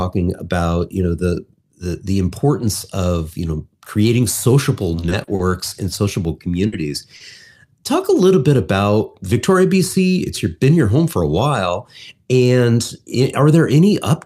talking about you know the the, the importance of you know creating sociable networks and sociable communities talk a little bit about Victoria, BC. It's your, been your home for a while, and eh, are there any